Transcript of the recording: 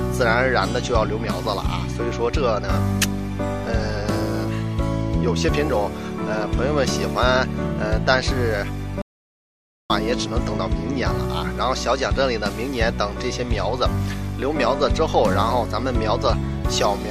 自然而然的就要留苗子了啊。所以说这呢，呃，有些品种，呃，朋友们喜欢，呃，但是。话，也只能等到明年了啊。然后小蒋这里呢，明年等这些苗子，留苗子之后，然后咱们苗子小